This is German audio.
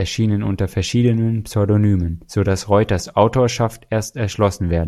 erschienen unter verschiedenen Pseudonymen, sodass Reuters Autorschaft erst erschlossen werden